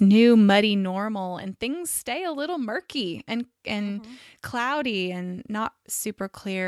new muddy normal and things stay a little murky and and mm-hmm. cloudy and not super clear